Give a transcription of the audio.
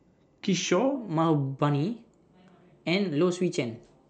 Kishore Mahbubani and Low Swee Chen